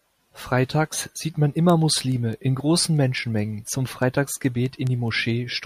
Freitags sieht man immer Muslime in großen Menschenmengen zum Freitagsgebet in die Moschee